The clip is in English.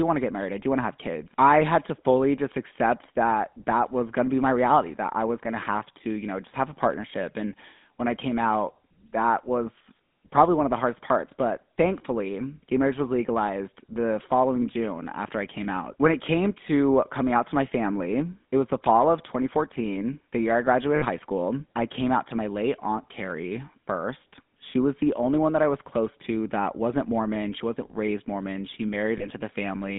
want to get married. I do want to have kids. I had to fully just accept that that was going to be my reality, that I was going to have to, you know, just have a partnership. And when I came out, that was probably one of the hardest parts, but thankfully, gay marriage was legalized the following June after I came out. When it came to coming out to my family, it was the fall of 2014, the year I graduated high school. I came out to my late Aunt Carrie first. She was the only one that I was close to that wasn't Mormon. She wasn't raised Mormon. She married into the family.